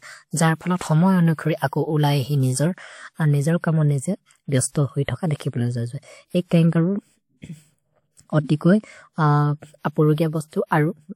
जर् फल थमयने खोरि अको उलए हेइ निजोर्। अ निजोर् कमो निजोर् रस्तो होइ थक देखि पोल जते। एक् केन्गरो अति कोइ अपुरुगिअ बस्तु अरु।